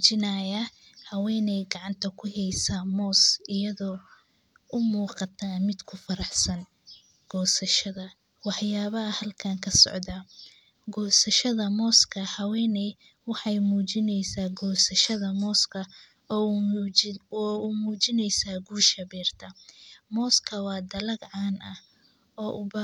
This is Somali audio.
mujiinayaa haweneey gaacantaa ku haysaa moos iyadho u muqaataa miid ku faraaxsan gosaashaada, wax yala halkan kasocda, gosaashaada mooska haweneey waxee mujiineysaa gosashaada mooska o u mujiineysaa gushaa beertaa, mooska waa dalaad caan ah o